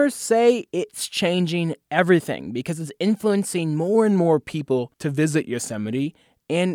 say it's changing everything because it's influencing more and more people to visit Yosemite and